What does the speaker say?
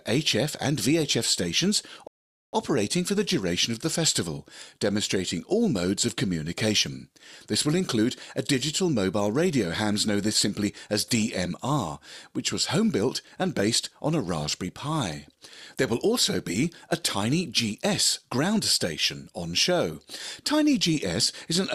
HF and VHF stations operating for the duration of the festival, demonstrating all modes of communication. This will include a digital mobile radio, hams know this simply as DMR, which was home built and based on a Raspberry Pi. There will also be a Tiny GS ground station on show. Tiny GS is an